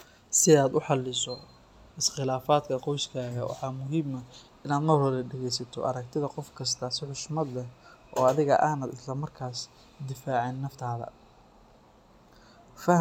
Si aad u xalliso iskhilaafaadka qoyskaaga, waxaa muhiim ah inaad marka hore dhegeysato aragtida qof kasta si xushmad leh oo adiga aanad isla markaas difaacin naftaada.